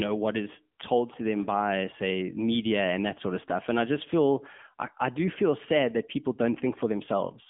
know what is told to them by say media and that sort of stuff and i just feel I, I, do feel sad that people don't think for themselves